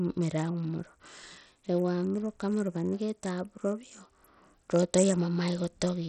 meragumoro, egu amuro kamo ropa nege tapuro pioo, lootoi ama maigo togii,